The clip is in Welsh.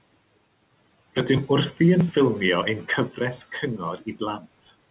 Rydym wrthi yn ffilmio ein cyfres cyngor i blant